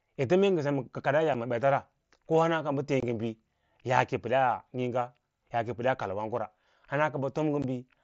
suisi pamee nga kadaa yab ma bets na ko hana kaba tee nga bi yaska padan tunsel al wandgo ra hana ka ba tom ngabi